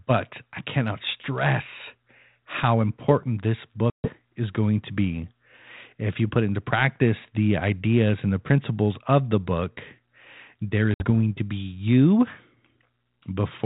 But I cannot stress how important this book is going to be. If you put into practice the ideas and the principles of the book, there is going to be you before